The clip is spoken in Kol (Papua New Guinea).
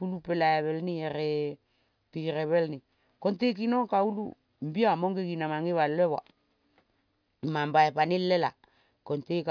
pelaivel ne ere perevelne konte kinong kavulu. Bia monge ging nae balve mua mambai pane el lela. Konte